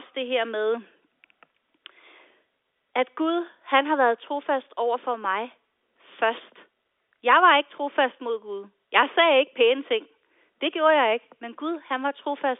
det her med, at Gud, han har været trofast over for mig først. Jeg var ikke trofast mod Gud. Jeg sagde ikke pæne ting. Det gjorde jeg ikke. Men Gud, han var trofast